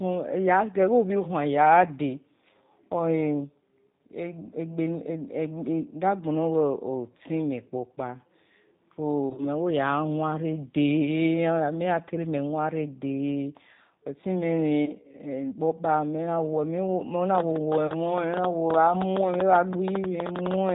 yakho-obhokban yo de eda-gbon-ne timeni akpo kpa mena wo huemhonlen, me na guiyimhen